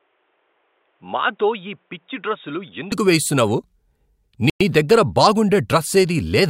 మాతో ఈ పిచ్చి డ్రస్సులు ఎందుకు వేయిస్తున్నావు? నీ దగ్గర బాగుండే డ్రస్సేదీ లేదా?